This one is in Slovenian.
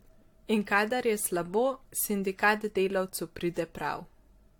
In kadar je slabo, sindikat delavcu pride prav.